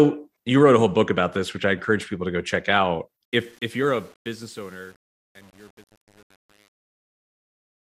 So you wrote a whole book about this, which I encourage people to go check out. If if you're a business owner and your business is in that range and you're listening,